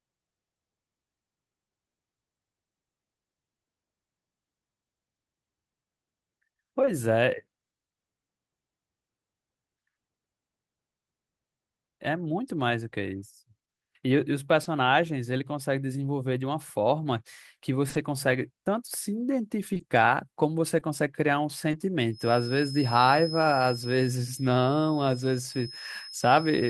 Pois é, é muito mais do que isso. E, o- e os personagens, ele consegue desenvolver de uma forma que você consegue tanto se identificar, como você consegue criar um sentimento, às vezes de raiva, às vezes não, às vezes, fi- sabe? Eu,